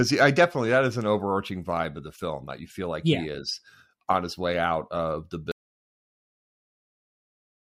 because i definitely that is an overarching vibe of the film that you feel like yeah. he is on his way out of the